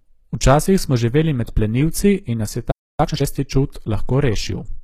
Včasih smo živeli med plenilci in nas je takšen šesti čut lahko rešil.